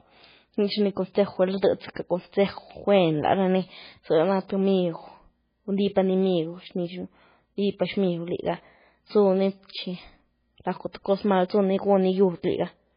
rnix rany consejw rdëdy zaka consejw guén lá rany, zëh ná th migw, gundy pany migw, xmigw, ní pa xmigw lighá, zúh ny txi racku th cos mal, zúny gunny yud lighá.